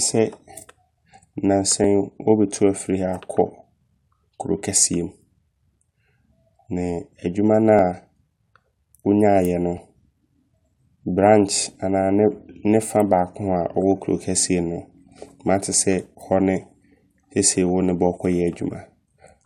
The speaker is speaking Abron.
sɛ nnansa yi wɔɔbɛtu afiri ha akɔ kuro kɛseɛ mu. Nee adwuma Naa wonyaayɛ no branch anaa ne fa baako a ɔwɔ kuro kɛseɛ mu no, maate sɛ hɔ ne seesei wone bɛ ɔɔkɔyɛ adwuma.